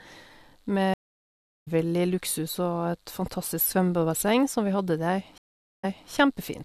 Med ubeskrivelig luksus og et fantastisk svømmebasseng, så vi hadde det kjempefint.